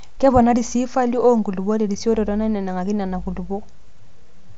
Keponari sii falio oo nkulupuok terisioroto nnaineneng'aki nenakulupuok.